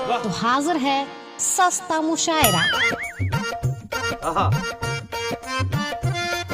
तो हाजिर है सस्ता मुशायरा